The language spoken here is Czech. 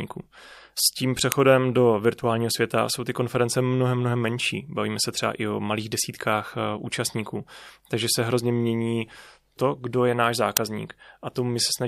S tím přechodem do virtuálního světa jsou ty konference mnohem, mnohem menší. Bavíme se třeba i o malých desítkách eh, účastníků. Takže se hrozně mění to, kdo je náš zákazník. A tomu my se